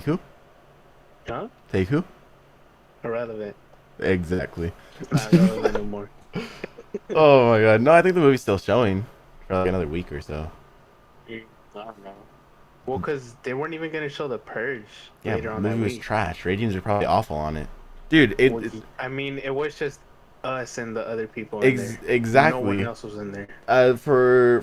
who? Huh? Take who? Irrelevant. Exactly. oh my god! No, I think the movie's still showing for like another week or so. I don't know. Well, because they weren't even gonna show the Purge yeah, later on. The movie was week. trash. Ratings are probably awful on it, dude. It, well, I mean, it was just us and the other people. Ex- exactly. No one else was in there. Uh, for